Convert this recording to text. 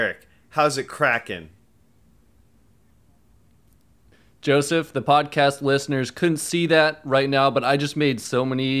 Eric, how's it cracking? Joseph, the podcast listeners couldn't see that right now, but I just made so many